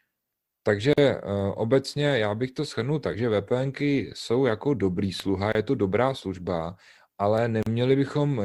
Takže eh, obecně já bych to shrnul tak, že VPNky jsou jako dobrý sluha, je to dobrá služba, ale neměli bychom